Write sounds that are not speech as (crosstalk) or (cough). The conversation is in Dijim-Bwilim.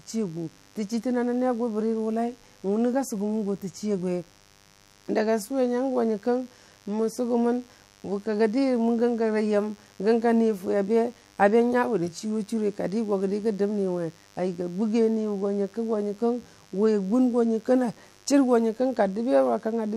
chi agʊwung tə chutəne nəni a gʊ bəri rə wʊlai wʊna ga sugəmən ga tə chiyugwe (unintelligible) sʊwe nyang ngo nyənkəng mən sʊgʊmən kəgədi, gə gərə yəm gəgə nifuwi a be, a be nyabən nən chiru chirui kadi go gədi gədəb ni we, a yiga gugki niwo go nyonkəng go nyənkəng wai ngʊn go nyənkəng na chərgo nyənkəng ka dəb wa kan adəbe